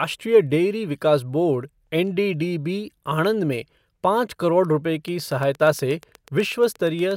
राष्ट्रीय डेयरी विकास board NDDB , Anand में पाँच करोड़ रुपये की सहायता से विश्वस्तरीय